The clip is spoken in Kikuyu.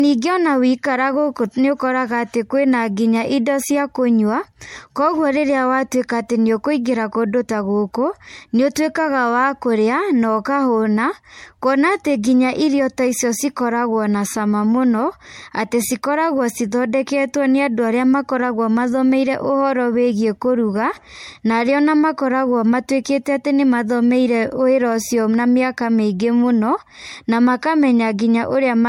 ningĩ waikara gũkũ nĩ ũkoraga atĩ nginya kwĩna indo cia kũnyua, kũgwo rĩrĩa watwĩka wa kũingĩra kũndũ ta gũkũ, nĩ ũtwĩkaga wa kũrĩa na ũkahuna, kuona atĩ irio ta icio cikoragwo na cama mũno, atĩ cikoragwo cithondeketwo nĩ andũ arĩa makoragwo mathomeire ũhoro wĩgiĩ kũruga na arĩa makoragwo matwĩke atĩ nĩmathomeire wĩra ũcio na mĩaka mĩingĩ mũno, na makamenya ũrĩa